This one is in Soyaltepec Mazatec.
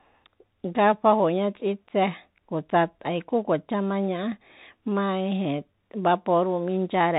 Nga fajoña ch’itse kjutsa t’ai kú kuacha ña’a ma ijin baporru minchare